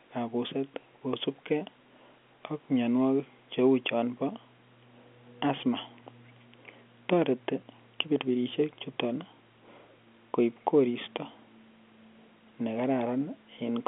kapuset kosupkei ak mianwogik cheu chon bo astma. Toreti kioirpirishek chutok koip koristo ne kararan en